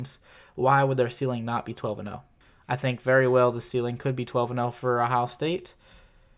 why would their ceiling not be 12 and 0? I think very well the ceiling could be 12 and 0 for Ohio State.